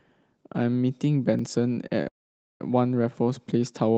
I'm meeting Benson at One Raffles Place Tower